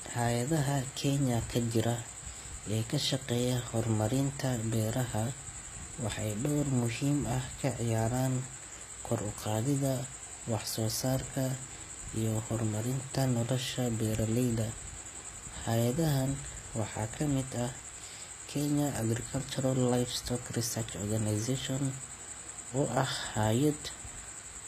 Hayedaha Kenya ka jira ee ka shaqeeya hormariinta beeraha waxay dhawr muhiim ah ka ciyaaraan kor u qaadida, wax soo saarka iyo hormarinta nolosha beeraleyda. Hayadahan waxaa ka mida Kenya Agricultural and Livestock Research Organization, oo ah hay'ad